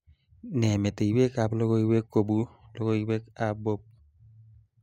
Nee metewekab logoiwek kobu logoiweab Bob